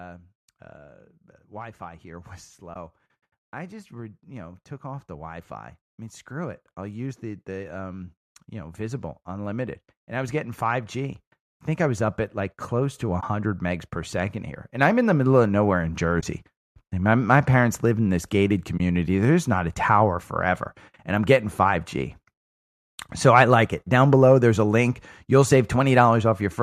uh, uh, Wi Fi here was slow. I just, re- you know, took off the Wi Fi. I mean, screw it. I'll use the, the um, you know, Visible unlimited. And I was getting 5G. I think I was up at like close to 100 megs per second here. And I'm in the middle of nowhere in Jersey. And my, my parents live in this gated community. There's not a tower forever. And I'm getting 5G. So I like it. Down below, there's a link. You'll save $20 off your